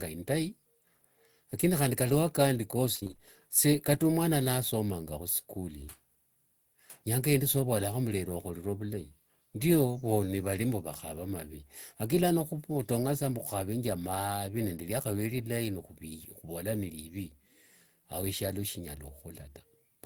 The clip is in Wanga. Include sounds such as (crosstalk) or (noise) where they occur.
indai lakini handi khulio akandi kosi (hesitation) kata mwana nasomanga khusikuli, nyanga indi sovolakho mbu okhorere vulai, ndio valio vakhava mavi lakini lano nikhutonngasa mbu khukhavenge mavii nende liakhavere lilai nikhuvola nelivi, ao shialo sishinyala khukhula ta.